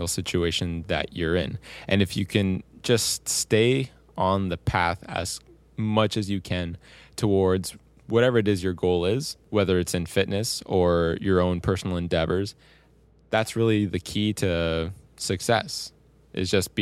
situation that you're in. And if you can just stay on the path as much as you can towards whatever it is your goal is, whether it's in fitness or your own personal endeavors, that's really the key to success is just